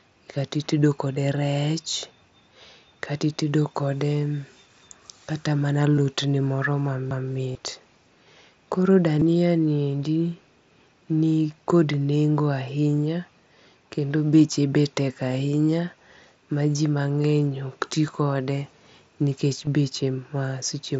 kata itedo kode rech, kata itedo kode [um]kata mana alotni moro mamit. Koro dania ni endi ni kod nengo ahinya kendo beche be tek ahinya, ma ji mang'eny ok tii kode nikech beche ma seche